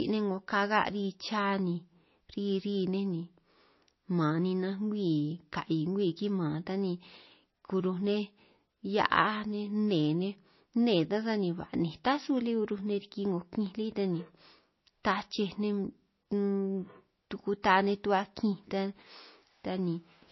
nej 'ngo kaga' ri cha ni ri ri nej ni man ninanj ngwii ka'i ngwii kiman ta ni kuruj nej hia'aj nej nnee nej, nnee ta sani ba'nij tasu lí riki kinj lí ta ni tachej nej unnn tukuta nej tu'hua kinj ta ni